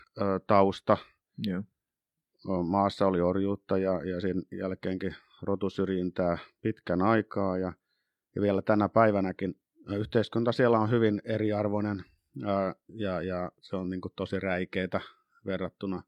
ö, tausta. Yeah. Maassa oli orjuutta ja, ja sen jälkeenkin rotusyrjintää pitkän aikaa. Ja, ja vielä tänä päivänäkin yhteiskunta siellä on hyvin eriarvoinen ja, ja, se on niin tosi räikeitä verrattuna